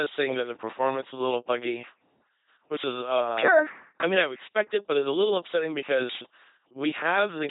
saying it's, that the performance was a little buggy, which is uh, sure I mean, I would expect it, but it's a little upsetting because we have the